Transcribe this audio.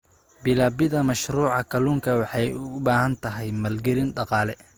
Bilaabida mashruuca kalluunku waxa ay u baahan tahay maalgelin dhaqaale.